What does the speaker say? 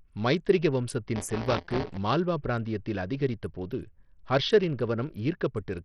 மைத்திரக வம்சத்தின் செல்வாக்கு மால்வா பிராந்தியத்தில் அதிகரித்தபோது ஹர்ஷரின் கவனம் ஈர்க்கப்பட்டிருக்க